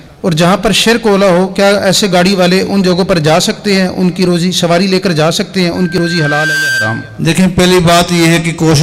और जहाँ पर शिरक ओला हो क्या ऐसे गाड़ी वाले उन जगहों पर जा सकते हैं उनकी रोज़ी सवारी लेकर जा सकते हैं उनकी रोज़ी हलाल है या हराम देखें पहली बात यह है कि कोशिश